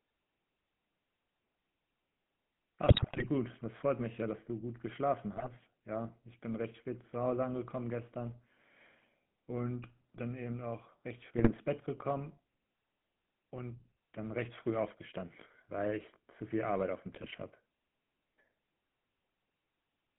Ach, wie gut, das freut mich ja, dass du gut geschlafen hast. Ja, ich bin recht spät zu Hause angekommen gestern und dann eben auch recht spät ins Bett gekommen und dann recht früh aufgestanden, weil ich zu viel Arbeit auf dem Tisch habe.